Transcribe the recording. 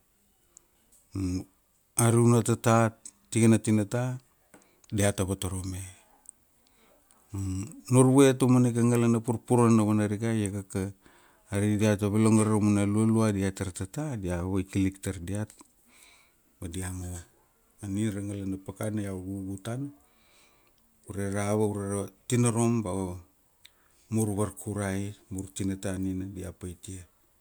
Ari una tata tikana tinata diata votorome, nurvue taumanaika ngalana purpuruan navanarikai iakaka ari, diata volongore raumana lualua diatar tata dia vaikilik tar diat, ma dia ma ni ra ngala na pakana iau gugu tana, ure ra ava ure ra tinarom ba mur varkurai, mur tinata nina dia paitia,